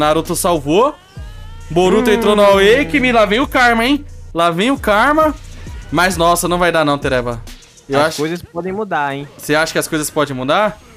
Naruto salvou. Boruto hum. entrou no Awakening. Lá vem o Karma, hein? Lá vem o Karma. Mas, nossa, não vai dar não, Tereba. Eu as acho... coisas podem mudar, hein? Você acha que as coisas podem mudar?